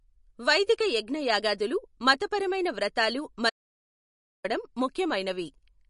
వైదిక యజ్ఞయాగాదులు, మతపరమైన వ్రతాలు ఇవ్వడం ముఖ్యమైనవి.